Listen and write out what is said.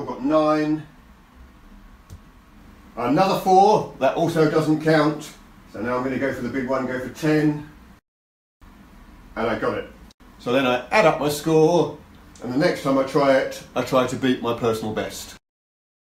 got nine. Another four, that also doesn't count. So now I'm gonna go for the big one, go for 10. And I got it. So then I add up my score, and the next time I try it, I try to beat my personal best.